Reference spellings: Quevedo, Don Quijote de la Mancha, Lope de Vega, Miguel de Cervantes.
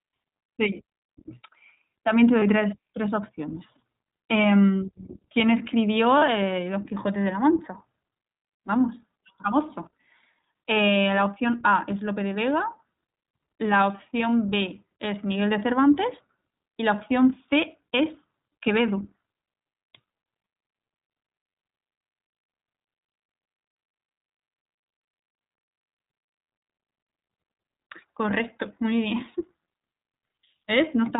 Sí. También te doy tres, tres opciones. Em, ¿quién escribió eh, Don Quijote de la Mancha? Vamos, famoso. Eh, la opción A es Lope de Vega, la opción B es Miguel de Cervantes y la opción C es Quevedo. Correcto, muy bien. ¿Ves? No estamos